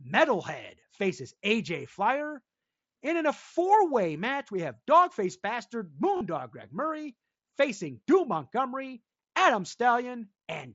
Metalhead faces AJ Flyer and in a four way match, we have Dogface Bastard, Moondog Greg Murray facing Doom Montgomery, Adam Stallion, and